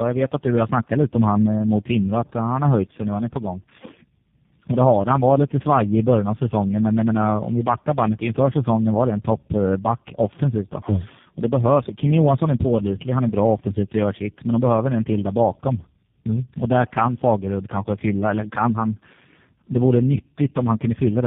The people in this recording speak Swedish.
Och jag vet att du och jag snackade lite om han eh, mot Timrå, att han har höjt sig nu, han är på gång. Och det har han. var lite svajig i början av säsongen, men jag menar, om vi backar bandet inför säsongen var det en toppback offensivt då. Ah. Och det behövs. Kim Johansson är pålitlig, han är bra offensivt och gör sitt, men de behöver en till där bakom. Mm. Och där kan Fagerud kanske fylla, eller kan han det vore nyttigt om han kunde fylla